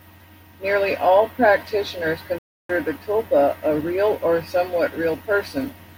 Nearly all practitioners consider the tulpa a real or somewhat-real person.